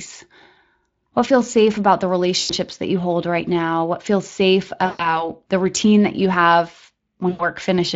What feels safe about the relationships that you hold right now? What feels safe about the routine that you have when work